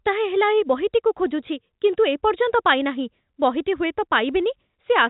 ସପ୍ତାହେ ହେଲା ଏହି ବହିଟିକୁ ଖୋଜୁଛି, କିନ୍ତୁ ଏ ପର୍ଯ୍ୟନ୍ତ ପାଇନାହିଁ। ବହିଟି ହୁଏତ ପାଇବିନି, ସେ